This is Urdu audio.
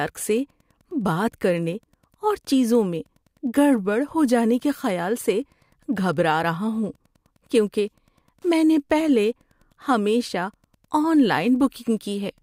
کلرک سے بات کرنے اور چیزوں میں گڑبڑ ہو جانے کے خیال سے گھبرا رہا ہوں، کیونکہ میں نے پہلے ہمیشہ آن لائن بکنگ کی ہے۔